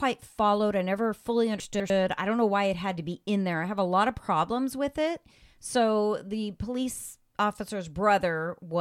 quite followed. I never fully understood. I don't know why it had to be in there. I have a lot of problems with it. So the police officer's brother